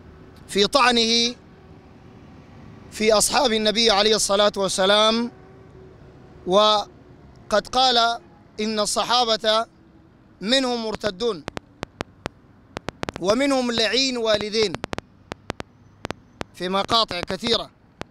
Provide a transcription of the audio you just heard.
في طعنه في أصحاب النبي عليه الصلاة والسلام وقد قال إن الصحابة منهم مرتدون ومنهم لعين والدين في مقاطع كثيرة